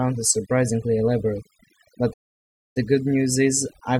is surprisingly elaborate, but the good news is I've